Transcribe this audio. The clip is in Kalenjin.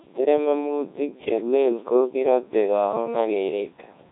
Terememutik che lel ko kirate kaun ak kerip